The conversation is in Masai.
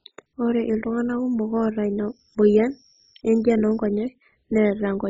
Ore iltungana kumok oota ena moyian enjian oonkonyek neeta